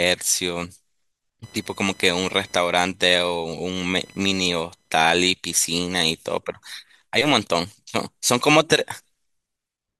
comercio, tipo como que un restaurante o un me- mini hostal y piscina y todo, pero hay un montón. Son, son como tres,